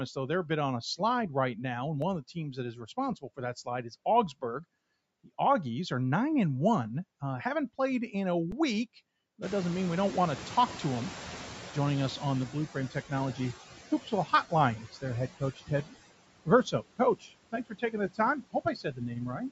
though they're a bit on a slide right now. And one of the teams that is responsible for that slide is Augsburg. The Augies are 9 and 1, uh, haven't played in a week. That doesn't mean we don't want to talk to them. Joining us on the Blue Frame Technology Hoopsville Hotline, it's their head coach, Ted Riverso. Coach, thanks for taking the time. Hope I said the name right.